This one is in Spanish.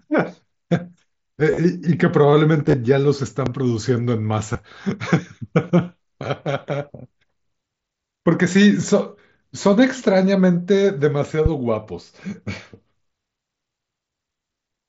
Eh, y, y que probablemente ya los están produciendo en masa. Porque sí, so- son extrañamente demasiado guapos.